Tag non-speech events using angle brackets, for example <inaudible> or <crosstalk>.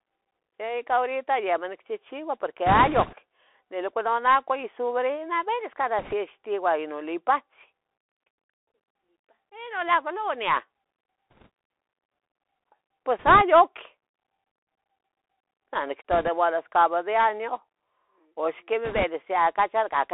Yeh ica horita ayamo nicchehcheua porque ayoc <unintelligible> <unintelligible> isobrina <unintelligible> iuan noLipahtzin inon la colonia, pos ayoc a nictoua devalas de cabo di año oxquive <unintelligible>